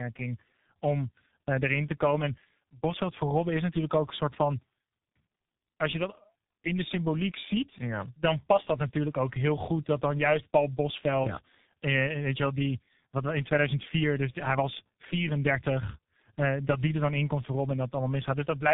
aanmerking om eh, erin te komen. En Bosveld voor Robben is natuurlijk ook een soort van... Als je dat in de symboliek ziet, dan past dat natuurlijk ook heel goed. Dat dan juist Paul Bosveld, weet je wel, die... Wat in 2004, dus hij was 34 eh, dat die er dan in komt en dat allemaal misgaat. Dus dat blijft